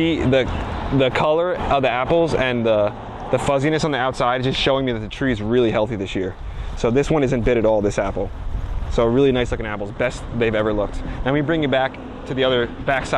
see the the color of the apples and the the fuzziness on the outside is just showing me that the tree is really healthy this year. So this one isn't bit at all, this apple. So really nice looking apples, best they've ever looked. And we bring you back to the other backside